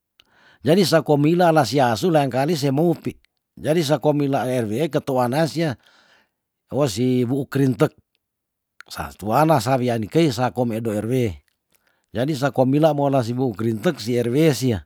jadi sakua meila ala si asu leangkali se mou pi jadi sako meila rw ke tuana sia oh si wuuk rintek sa tuana sa wia ni kei sako medo rw jadi sako meila moola si wuuk rintek si rw sia